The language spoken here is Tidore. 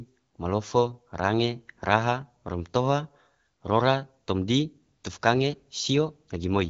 malofo, range, raha, romtoha, rora, tomdi, tufkange, sio, nyagemoi.